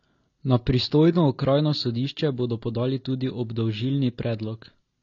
Na pristojno okrajno sodišče bodo podali tudi obdolžilni predlog.